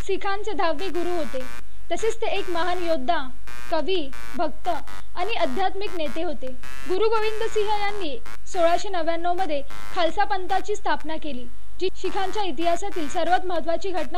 सिखांचे दहावे गुरु होते तसेच ते एक महान योद्धा कवी भक्त आणि आध्यात्मिक नेते होते गुरु गोविंद सिंह यांनी सोळाशे मध्ये खालसा पंथाची स्थापना केली जी शिखांच्या इतिहासातील सर्वात महत्त्वाची घटना